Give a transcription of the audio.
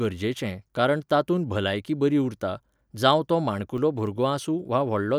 गरजेचें, कारण तातूंत भलायकी बरी उरता, जावं तो माणकुलो भुरगो आसूं वा व्हडलो